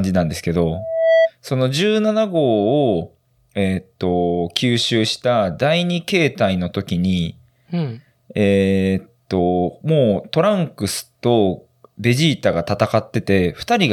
じなんですけど、はい、その17号を、えっ、ー、と、吸収した第2形態の時に、うん、えっ、ー、と、もうトランクスとベジータが戦ってて、二人